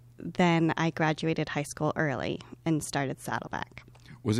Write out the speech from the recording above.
then I graduated high school early and started Saddleback. Was